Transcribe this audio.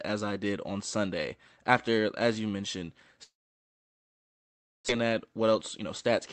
as I did on Sunday. After, as you mentioned, looking at what else, you know, stats